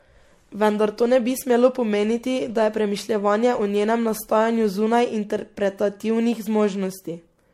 Vendar to ne bi smelo pomeniti, da je premišljevanje o njenem nastajanju zunaj interpretativnih zmožnosti.